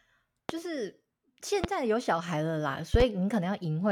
就是现在有小孩了啦，所以你可能要淫混